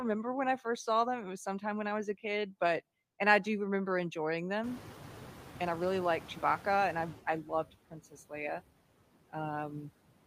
remember when i first saw them it was sometime when i was a kid but and I do remember enjoying them. And I really liked Chewbacca, and I I loved Princess Leia. Um,